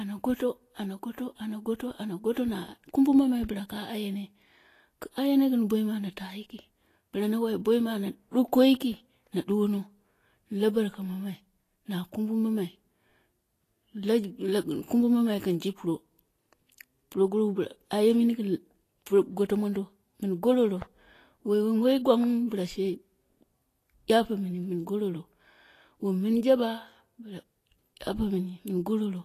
Ana goto ana goto ana goto ana goto na kumbumamai bɨla ka ayene bɨla na wai boimɨ ana ɗuko yiki na ɗwo la barka mamai na kumbumamai lala na kumbumai gɨn ji puro puro guruwu bɨla ayemini gɨn goto mondo mɨn gororo mɨn woi mɨ woi gwanwu bɨla yapemɨni mɨn gororo, won mɨn jaba bɨla apɨmu mɨn gororo